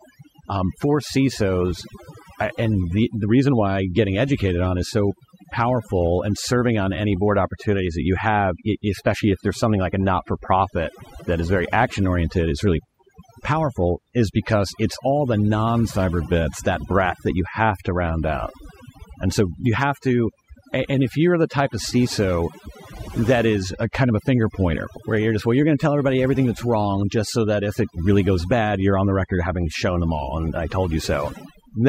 um, for CISOs, uh, and the, the reason why getting educated on is so powerful and serving on any board opportunities that you have, especially if there's something like a not for profit that is very action oriented, is really powerful, is because it's all the non cyber bits, that breadth that you have to round out. Mm. And so you have to, and if you're the type of CISO that is a kind of a finger pointer where you're just, well, you're going to tell everybody everything that's wrong just so that if it really goes bad, you're on the record having shown them all. And I told you so.